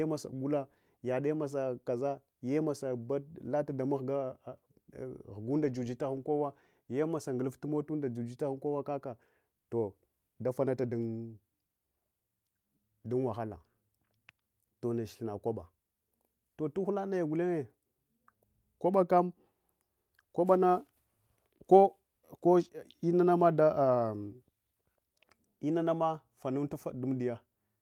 masa gula yade masa kaza yemasa lata damahga huggunda jujatahun kowa yemosa nguluftu mota juja taghun kowa kaka toh davanunta dun dun wahal toh nech thunna kwaba toh tuhwa naya gulenye kwabakam, kwabama ko ko inanam lanuntafe dumdiya.